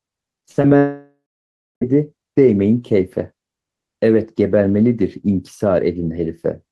Semerci geberseydi değmeyin keyfe. Evet gebermelidir inkisar edin herife.